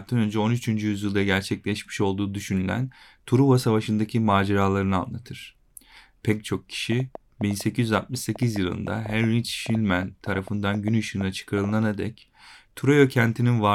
M.Ö. 13. yüzyılda gerçekleşmiş olduğu düşünülen Truva Savaşı'ndaki maceralarını anlatır. Pek çok kişi 1868 yılında Henry Schillmann tarafından gün ışığına çıkarılana dek Troya kentinin